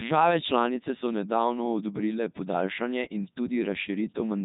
Države članice so nedavno odobrile podaljšanje in tudi razširitev